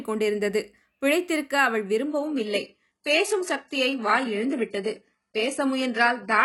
கொண்டிருந்தது பிழைத்திருக்க அவள் விரும்பவும் இல்லை பேசும் சக்தியை வாய் இழந்துவிட்டது பேச முயன்றால்